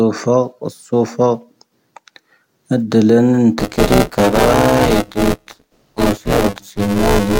ⵢⴰⵙⵙoⴼⴰ. ⴰⵙⵙoⴼⴰ. ⵏⴽⴰⴷⴷⴰⵍ ⵏⵏⵜⴽⵉⵔⴻⴻⴽⴰ ⵔⴰⵉⴷⴻ ⵉⵜ. oⵙⴻⴳⴷ ⵙⴻⵎⴰⵏⵉⵏ.